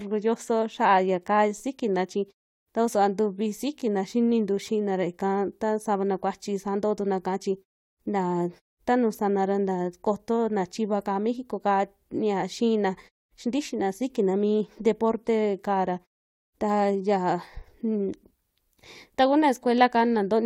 orgulloso xiaya kaa sisikina chi taku suva ntuvi sisikina xinintu xina ra ika ta savana kuachi saa to'o tunaka chi, na tanu sana ra nta koto na chiva'ka, méxico'ka xia xiina xintixina sikina mii deporte'ka ra ta yaa un takuna sukuela'ka, na ntoni